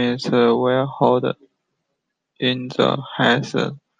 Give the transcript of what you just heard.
were held in the highest